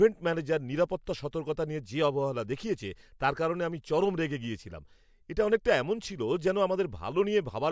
Event manager নিরাপত্তা সতর্কতা নিয়ে যে অবহেলা দেখিয়েছে তার কারণে আমি চরম রেগে গেছিলাম। এটা অনেকটা এমন ছিল যেন আমাদের ভালো নিয়ে ভাবার